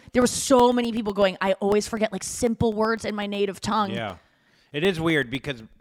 there were so many people going, I always forget like simple words in my native tongue. Yeah. It is weird because